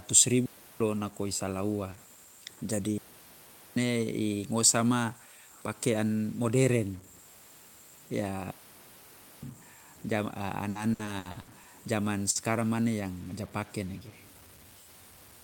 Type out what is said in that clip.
ratus ribu bolo nako i salah ua, jadi mane i ngosama pakian modern. Ya ja a- ana- ana jaman sekarang mane yang ja pake ne ge.